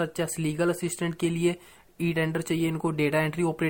सच as legal assistant के लिए e tender चाहिए इनको डेटा एंट्री ऑपरेटर्स